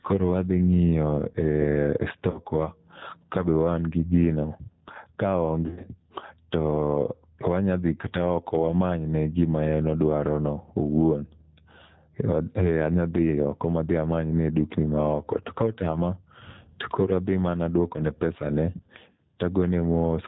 koro wadhi ng'iyo e stok wa ka be wan gi gino. Ka onge to wanya dhi kata oko wamanyne gima en odwaro no owuon. Ee anya dhi oko amanyne e dukni ma oko. To kotama to koro adhi mana duoko ne pesa ne tagone mos